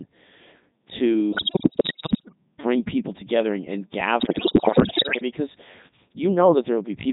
to bring people together and, and gather in a large area because you know that there will be people